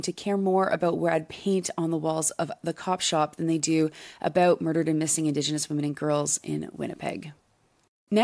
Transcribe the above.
to care more about red paint on the walls of the cop shop than they do about murdered and missing Indigenous women and girls in Winnipeg.